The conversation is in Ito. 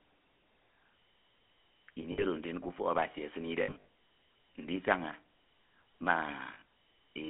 ini oro ndin e ufok. Abasi esin idem nchsaña ma